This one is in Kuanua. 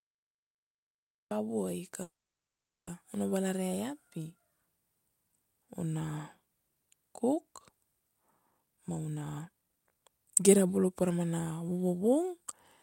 vuavuai ika, u na valaria iat pi u na cook ma u na gire bulu para mana vuvung,